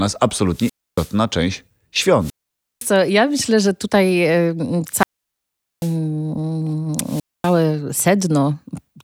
nas absolutnie część świąt. co, ja myślę, że tutaj e, mm, całe sedno